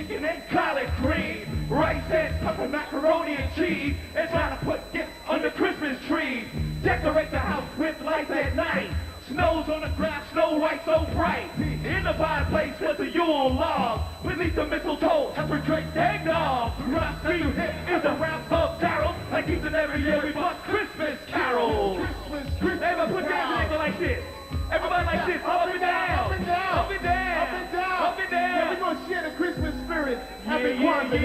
Dream hit is a rap of Daryl. Like each and every year we bust Christmas carols. Christmas, Christmas Everybody put down nigga like this. Everybody like this. Up and down. Up and down. Up and down. Up and down. Up and down. Yeah, we're gonna share the Christmas spirit. Happy yeah, Kwanzaa,